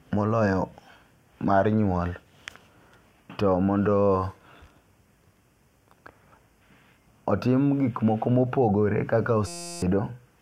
moloyo mar nyuol. To mondo otim gik moko mopogore kaka osebedo